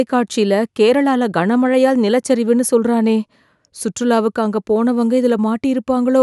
தொலைகாட்சில, கேரளால கனமழையால் நிலச்சரிவுன்னு சொல்றானே... சுற்றுலாவுக்கு அங்க போனவங்க, இதுல மாட்டியிருப்பாங்களோ..